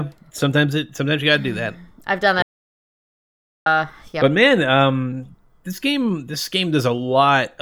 sometimes it sometimes you got to do that. I've done that Uh, yeah. But man, um, this game this game does a lot